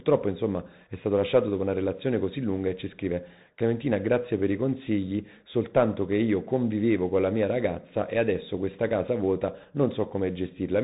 purtroppo, insomma, è stato lasciato dopo una relazione così lunga e ci scrive: Clementina, grazie per i consigli, soltanto che io convivevo con la mia ragazza e adesso questa casa vuota non so come gestirla,